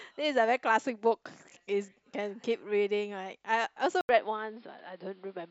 this is like very classic book is can keep reading like I also read once but I don't remember